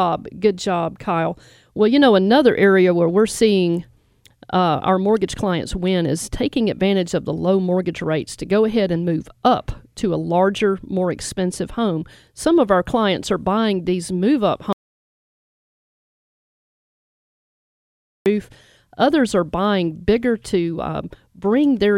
job. Good job, Kyle. Well, you know, another area where we're seeing uh, our mortgage clients win is taking advantage of the low mortgage rates to go ahead and move up to a larger, more expensive home. Some of our clients are buying these move up homes roof. Others are buying bigger to um, bring their